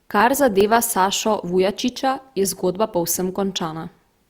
Kar zadeva Sašo Vujačiča, je zgodba povsem končana.